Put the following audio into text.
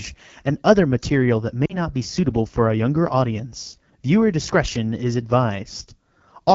and other material that may not be suitable for a younger audience. Viewer discretion is advised.